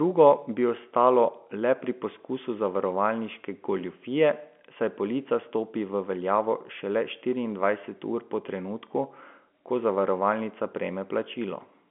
drugo, bi ostalo le pri poskusu zavarovalniške goljufije, saj polica stopi v veljavo šele štiriindvajset ur po trenutku, ko zavarovalnica prejme plačilo.